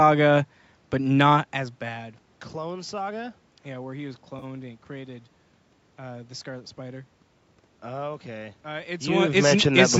Saga, but not as bad. Clone Saga? Yeah, where he was cloned and created uh, the Scarlet Spider. Okay. Uh, it's You've one. It's, mentioned that it's